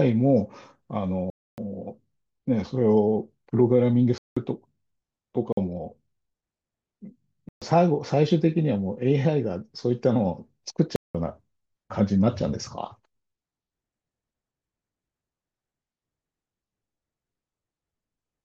も、あのーね、それをプログラミングると、とかも、最後、最終的にはもう AI がそういったのを作っちような感じになっちゃうんですか